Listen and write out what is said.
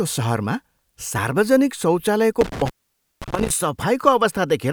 सहरमा सार्वजनिक शौचालयको सफाइको अवस्था देखेर